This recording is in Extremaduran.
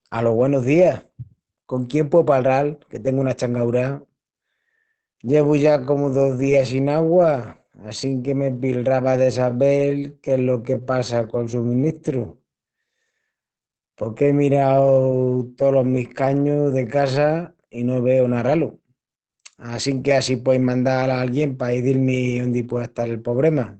Alos gúenus días! Con quién pueu palral, que tengu una eschangaúra? Llevu ya comu dos días sin augua, assinque me pilrava de sabel qu'es lo que passa col suministru. Porque ei mirau tolos mis cañus de casa i no veu ná ralu. Assinque á si puein mandal alguién pa izil-mi óndi puei estal el pobrema.